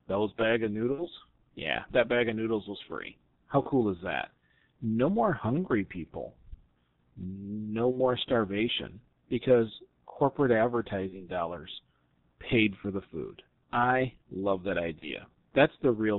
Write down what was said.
those bag of noodles, yeah, that bag of noodles was free. How cool is that? No more hungry people. No more starvation because corporate advertising dollars paid for the food. I love that idea. That's the real